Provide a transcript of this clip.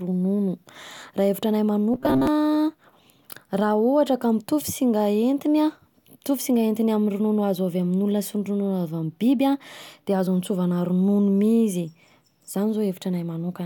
ronona, raha hevitra anahy manokana an, raha ohatra mitovy singa entiny an, mitovy singa entiny amin'ny ronono azo avy amin'ny olona sy ny ronono avy amin'ny biby an, de azo antsovana ronono mi izy, zany zao hevitra anahy manokana.